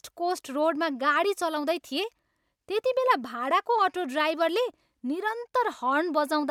cost रोडमा गाडी चलाउँदै थिएँ त्यतिबेला भाडाको अटो ड्राइभरले निरन्तर हर्न बजाउँदा